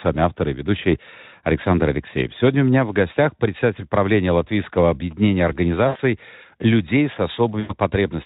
вами автор и ведущий Александр Алексеев. Сегодня у меня в гостях председатель правления Латвийского объединения организаций людей с особыми потребностями.